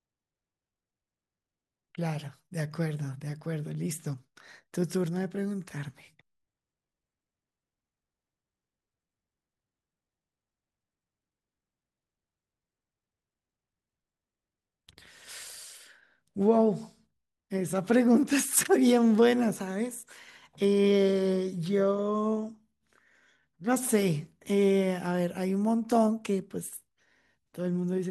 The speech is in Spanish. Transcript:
Claro, de acuerdo, de acuerdo. Listo. Tu turno de preguntarme. Wow, esa pregunta está bien buena, ¿sabes? Eh, yo no sé, eh, a ver, hay un montón que pues Todo el mundo dice